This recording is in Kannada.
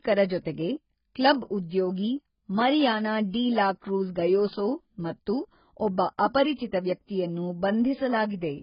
ಜೊತೆಗೆ, ಕ್ಲಬ್ ಉದ್ಯೋಗಿ Mariana de la Cruz Gayoso ಮತ್ತು ಒಬ್ಬ ಅಪರಿಚಿತ ವ್ಯಕ್ತಿಯನ್ನು ಬಂಧಿಸಲಾಗಿದೆ.